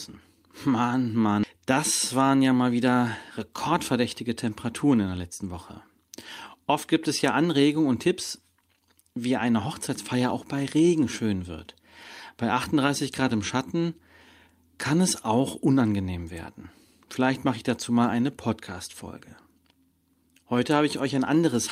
Mann, Mann, Das waren ja mal wieder rekordverdächtige Temperaturen in der letzten Woche. Oft gibt es ja Anregungen und Tipps, wie eine Hochzeitsfeier auch bei Regen schön wird. Bei 38 Grad im Schatten kann es auch unangenehm werden. Vielleicht mache ich dazu mal eine Podcast-Folge. Heute habe ich euch ein anderes